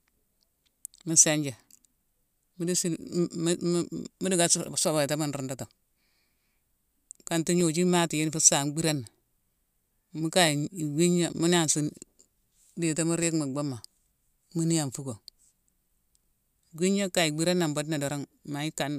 mu sinjé. Mu désiné m- m- mu- dicka sowati mhu nrundutima. Kanti ignoju imatiyune ifu saame bhirani. Mu kaye i- iwigna mu nansi diti mu riik mu beuma, mu ni an fukoma. Gwigna kaye bhirani an budna dorong ma yick kan